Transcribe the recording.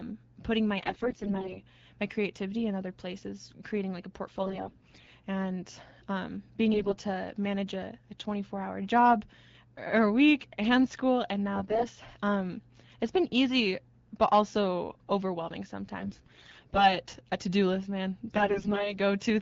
um, putting my efforts and my, my creativity in other places, creating like a portfolio and um, being able to manage a, 24 hour job or a week and school and now this. Um, it's been easy, but also overwhelming sometimes. But a to do list, man, that is my go to